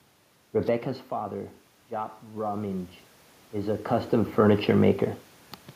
Rebecca's father, Jaap Romijn, is a custom furniture maker.